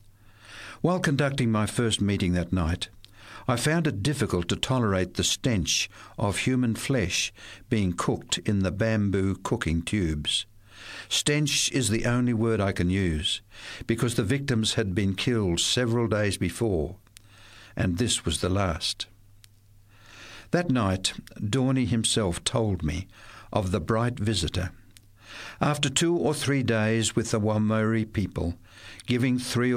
While conducting my first meeting that night, I found it difficult to tolerate the stench of human flesh being cooked in the bamboo cooking tubes. Stench is the only word I can use, because the victims had been killed several days before, and this was the last. That night, Dorney himself told me of the bright visitor after two or three days with the Wamori people, giving three or